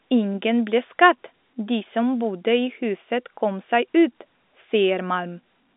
Ingen ble skadd, de som bodde i huset kom seg ut, sier Malm.